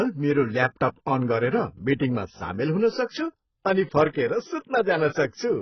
मेरो laptop on गरेर मिटिङमा सामेल हुन सक्छु अनि फर्केर सुत्न जान सक्छु।